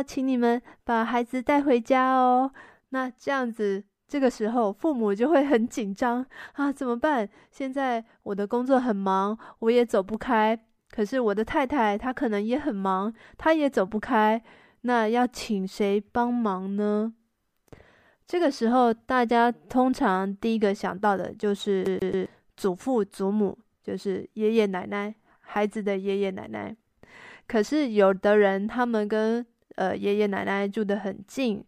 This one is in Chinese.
请你们把孩子带回家哦。那这样子。这个时候，父母就会很紧张啊，怎么办？现在我的工作很忙，我也走不开。可是我的太太她可能也很忙，她也走不开。那要请谁帮忙呢？这个时候，大家通常第一个想到的就是祖父祖母，就是爷爷奶奶、孩子的爷爷奶奶。可是有的人，他们跟呃爷爷奶奶住得很近，